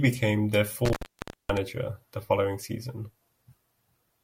became their full-time manager the following season.